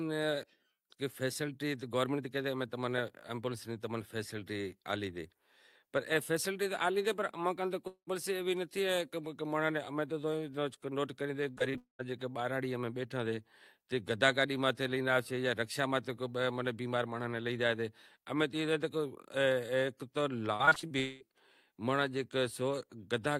میں ہیک فیسلٹی گورمینٹ ڈیدہی کہ تماں نیں ای فیسلٹی آلے ڈے پنڑ اماں کن ایہڑی ایمبولینس نتھی جو غریب جیکے بہراڑی میں بیٹھا سے جیکو گڈاہ گاڈی متھے لے زائیں